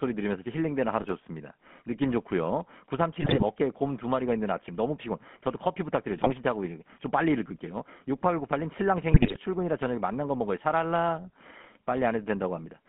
들으면서 힐링되는 하루 좋습니다. 느낌 좋고요. 9371님, 어깨에 곰 두 마리가 있는 아침 너무 피곤. 저도 커피 부탁드려요. 정신 차고 이렇게. 좀 빨리 읽을게요. 6898님, 칠랑 생일이래. 출근이라 저녁에 만난 거 먹어요. 살랄라. 빨리 안 해도 된다고 합니다.